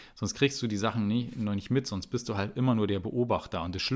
sonst kriegst du die Sachen nicht, noch nicht mit, sonst bist du halt immer nur der Beobachter. Und das